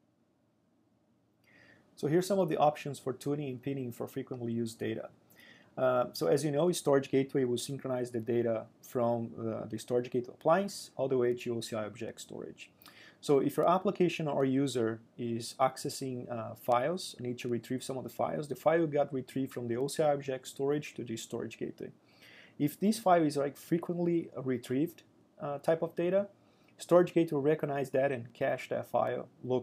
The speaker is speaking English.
So here's some of the options for tuning and pinning for frequently used data. Uh, so as you know, Storage Gateway will synchronize the data from uh, the Storage Gateway appliance all the way to OCI object storage. So if your application or user is accessing uh, files, need to retrieve some of the files, the file got retrieved from the OCI object storage to the Storage Gateway. If this file is like frequently retrieved uh, type of data, Storage Gateway will recognize that and cache that file